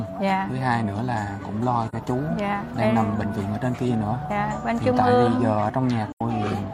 yeah. Dạ. thứ hai nữa là cũng lo cho chú yeah. Dạ, đang em... nằm bệnh viện ở trên kia nữa yeah. bên hiện tại bây giờ ở trong nhà cô thì